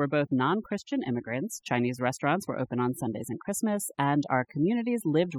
were both non-Christian immigrants. Chinese restaurants were open on Sundays and Christmas, and our communities lived